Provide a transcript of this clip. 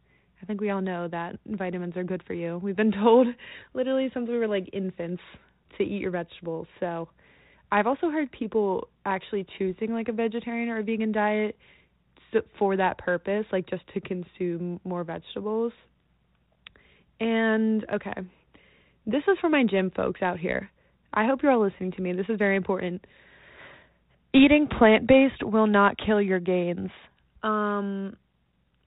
I think we all know that vitamins are good for you. We've been told literally since we were like infants to eat your vegetables. So, I've also heard people actually choosing like a vegetarian or a vegan diet for that purpose, like just to consume more vegetables. And okay, this is for my gym folks out here. I hope you're all listening to me. This is very important. Eating plant based will not kill your gains. Um,